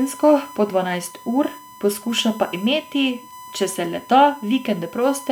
po dvanajst ur, poskuša pa imeti, če se le da, vikende proste,